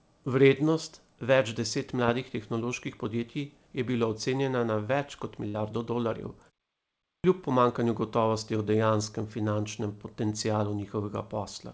Vrednost več deset mladih tehnoloških podjetij je bila ocenjena na več kot milijardo dolarjev, kljub pomanjkanju gotovosti o dejanskem finančnem potencialu njihovega posla.